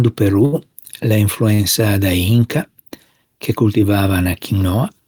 do Perù a l'é influensâ da-i Inca che coltivavan a quinoa,